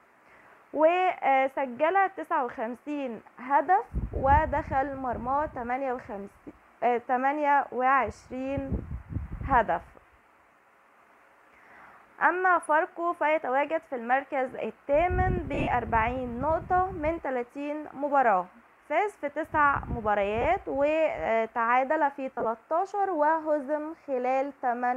وسجل 59 هدف ودخل مرمى 28 هدف أما فاركو فيتواجد في المركز الثامن بأربعين نقطة من 30 مباراة فاز في تسع مباريات وتعادل في 13 وهزم خلال 8